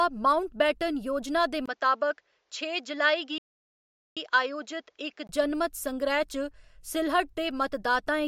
Mountbatten योजना दे मताबक, छे जुलाई गी आयोजित इक जनमत संग्रैह्‌‌ च सिलहट दे मतदाताएं